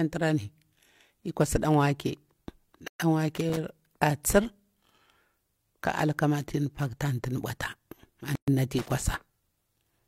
thlutra ni. E kwas ɗan wake, dan waker atsir, kali alkam tin nda paktah anti nɗi bwatah anati kwasa